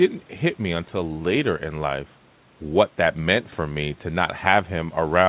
didn't hit me until later in life what that meant for me to not have him around